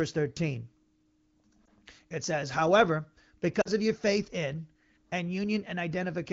verse 13, it says, however, because of your faith in and union and identification